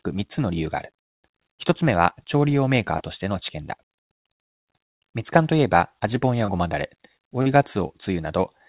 く3つの理由がある。1つ目は調理用メーカーとしての知見だ。カンといえば、味ぽんやごまだれ、追いがつお、つゆなど、